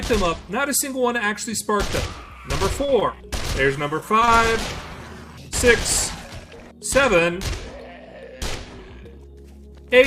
them up, not a single one actually sparked up. Number four. There's number five, six, seven,